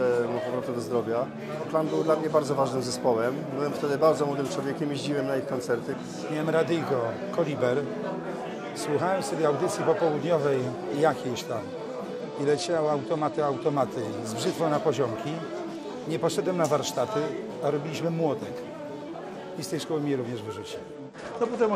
mu powrotu do zdrowia. Klan był dla mnie bardzo ważnym zespołem. Byłem wtedy bardzo młodym człowiekiem, jeździłem na ich koncerty. Miałem Radigo, Koliber. Słuchałem sobie audycji popołudniowej jakiejś tam i leciały automaty, automaty z brzytwą na poziomki. Nie poszedłem na warsztaty, a robiliśmy młotek. I z tej szkoły mnie również wyrzucili. No potem